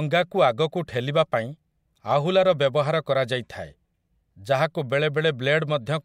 ଡଙ୍ଗାକୁ ଆଗକୁ ଠେଲିବା ପାଇଁ ଆହୁଲାର ବ୍ୟବହାର କରାଯାଇଥାଏ ଯାହାକୁ ବେଳେବେଳେ ବ୍ଲେଡ୍ ମଧ୍ୟ